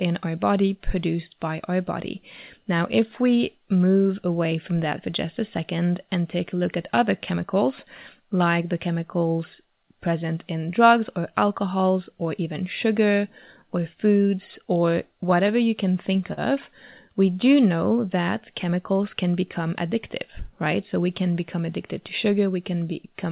in our body produced by our body. Now, if we move away from that for just a second and take a look at other chemicals, like the chemicals present in drugs or alcohols or even sugar or foods or whatever you can think of, we do know that chemicals can become addictive, right? So we can become addicted to sugar, we can become